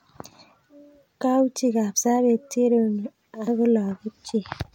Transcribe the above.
Kauchi Kapsabet Cherono ak lagok chik.